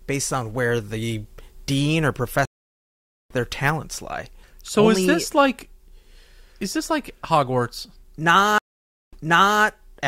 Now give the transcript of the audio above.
based on where the dean or professors their talents lie. So Only, is this like is this like Hogwarts? Not